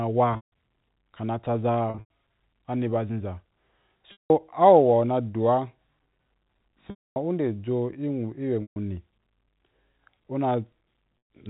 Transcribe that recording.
wa’a kana tsaza anì bazhina so au wa na dua’a sansan u nde dzu ì nwu, i bya nwu ni una